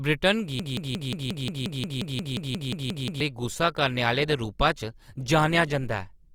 Britain गी बारी गुस्सा करने आह्‌ले दे रूप च जान्नेआ जंदा ऐ ।